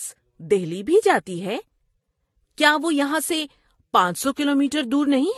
دہلی بھی جاتی ہے؟ کیا وہ یہاں سے پانچ سو کلومیٹر دور نہیں